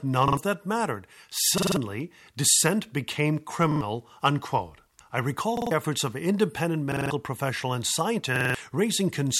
none of that mattered. Suddenly, dissent became criminal, unquote. I recall the efforts of independent medical professionals and scientists raising